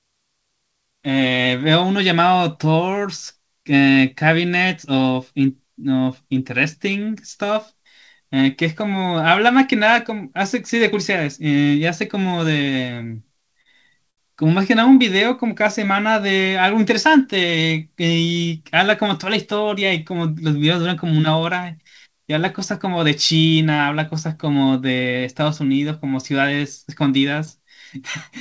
Eh, veo uno llamado Thor's eh, Cabinet of, In- of Interesting Stuff, eh, que es como, habla más que nada, como, hace, sí, de curiosidades, eh, y hace como de... como más que nada un video como cada semana de algo interesante que- y habla como toda la historia y como los videos duran como una hora y habla cosas como de China, habla cosas como de Estados Unidos, como ciudades escondidas